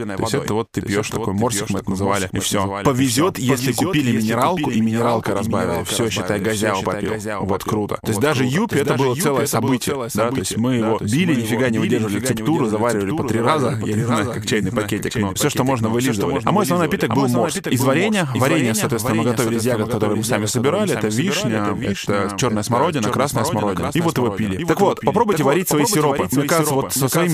водой. То есть это вот ты пьешь такой морсик, мы это называли, и все. Повезет, если купили минералку и минералкой разбавили. Все, считай, газяо попил. Вот круто. То есть даже юпи это было целое событие, да, то есть мы его били, нифига не выдерживали рецептуру, заваривали по три раза, я не знаю, как чайный пакетик, но все, что можно, вылизывали. А мой основной напиток был морс. Из варенья, варенье, соответственно, мы готовили из ягод, которые мы сами собирали, это вишня, это черная смородина, красная смородина, и вот его пили. Так вот, попробуйте варить свои сиропы. Мне кажется,